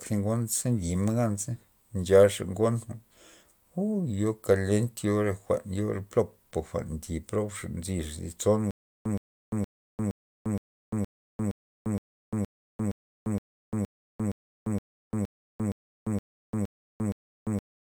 zi ngon ze nlimen ganza nchaxa ngon uuu yo kalent yo re jwa'n yo re poja nly probxa nzixa thi tson